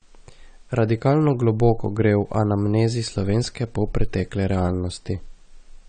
Radikalno globoko gre v anamnezi slovenske polpretekle realnosti.